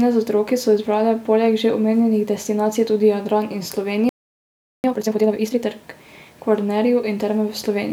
z otroki so izbrale poleg že omenjenih destinacij tudi Jadran in Slovenijo, predvsem hotele v Istri ter Kvarnerju in terme v Sloveniji.